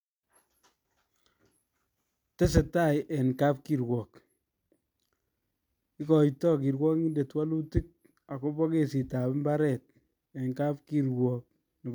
Tesetai en kapkirwok, ikotoi kirwokindet woluutik agobo kesitab mbaret en kapkirwok nebo